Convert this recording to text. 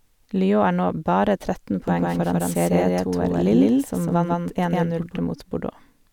Lyon er nå «bare» 13 poeng foran serietoer Lille, som vant 1-0 borte mot Bordeaux.